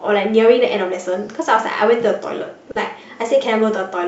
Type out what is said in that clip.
or like nearing the end of lesson cause I was like I went to the toilet like I say can I go to the toilet